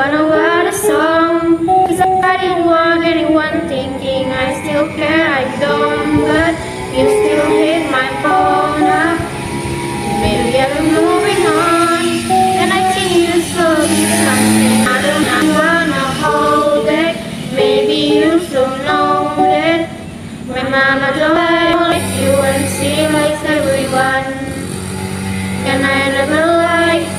wanna write a song, cause I didn't want anyone thinking I still care, I don't. But you still hit my phone up. Maybe I'm moving on, and I think you sold me something I don't wanna hold back. Maybe you still know mama don't like you and she likes everyone. And I never liked